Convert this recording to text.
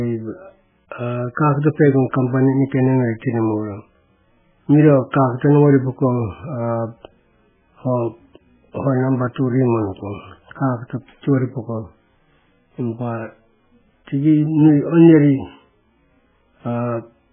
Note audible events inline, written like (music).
(hesitation) kakoto pekong kampani inoke noigori tinimorong. Miro kakoto nowori pokong (hesitation) namba tu rimonukong, kakoto tiwori pokong, impa (unintelligible) ongyori.